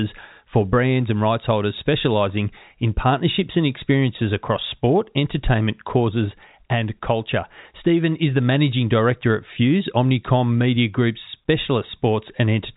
for brands and rights holders specialising in partnerships and experiences across sport, entertainment, causes, and culture. Stephen is the managing director at Fuse, Omnicom Media Group's specialist sports and